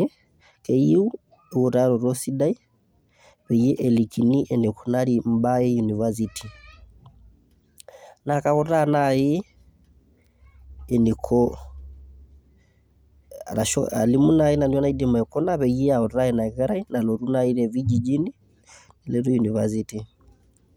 keyieu eutaroto sidai peyie elikini eneikunari imbaa ee[cs[university. Naa kauta naaji eneiko arashu alimu naaji nanu enaidip aikuna peyie autaa ina kerai nalotu naji te vijijini nelotu university.